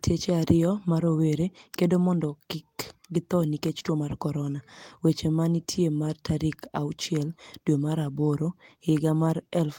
lakteche ariyo ma rowere kedo monido kik githo niikech tuo mar coronia. Weche maniie ite mar tari 6dwe mar aboro higa